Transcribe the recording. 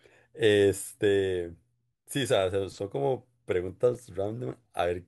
Este, sí, o sea, se- son como preguntas random, a ver